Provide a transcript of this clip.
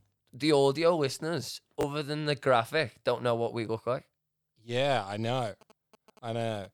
the audio listeners, other than the graphic, don't know what we look like. Yeah, I know. I know.